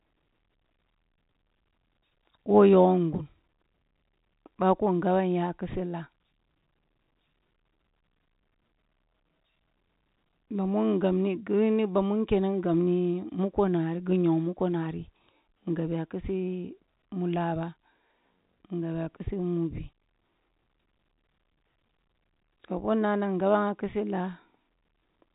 who yoggoh ngun bako ngaban ya a kaseh la bamun gabni kiri ni bamun kenni gabni mukonani gi nyong gu mukonan ya kaseh mu la ban, gabi a keseh mubi toh boh nna ma ma ngaban a kaseh lah